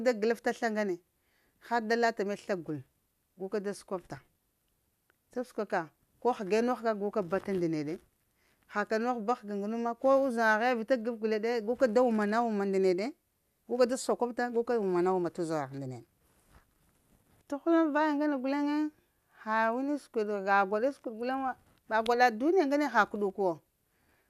gəlafta sla ŋgane, har da la ta meɗ sla gul, guka da səkwabta. Sabsəkwa ko həge nogh ka guka bata nda neɗe, ha nogh ka ba həga ŋganu ma ko uzaŋga ghe vita gafgək guka da wumana-wuma nda neɗe guka da sakwabta guka, wuma-na-wuna t'uzaŋgagh nda neɗe. Tughəleŋ vaya ŋgana guleŋe ha wani səkwidi, ha gwaɗa səkwiɗ guleŋ wo, va gwaɗa duniya ŋgane ha kuɗu ku wo.